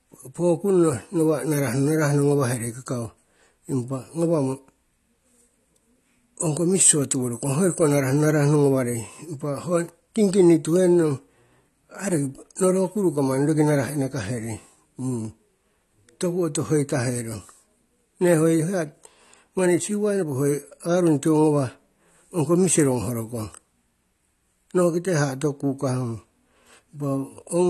pokunno nawa'a narah nno, narah nno ngawahere ho kakau, impa ngawamo ongko misi soti worokong horiko narah, no narah no ngawarei. Impa ho kingking ni tuhenong, ai roki norokuruko manni roki narah inakahere. toku owotiwo hoitahe rong, nne hoi hiya, ngoni siwai nopo hoi arung tiwo ngawah ongko misi rogu horokong, nokite haha'a toku kukah ngung, impa ong